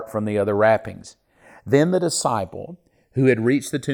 from the other wrappings. Then the disciple who had reached the tomb